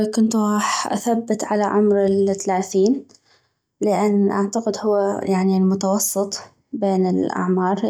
كنتو غاح اثبت على عمر التلاثين لان اعتقد انو هو يعني المتوسط بين الأعمار